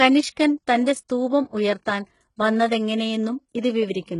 കനിഷ്കൻ തന്റെ സ്തൂപം ഉയർത്താൻ വന്നതെങ്ങനെയെന്നും ഇത് വിവരിക്കുന്നു.